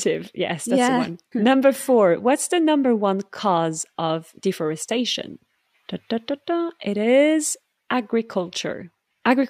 Yes, that's yeah. the one. Number four, what's the number one cause of deforestation? Da, da, da, it is agriculture.